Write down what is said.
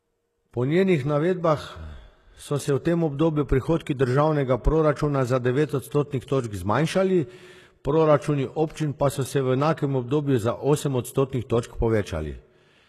Po njenih navedbah so se v tem obdobju prihodki državnega proračuna za devet odstotnih točk zmanjšali, proračuni občin pa so se v enakem obdobju za osem odstotnih točk povečali.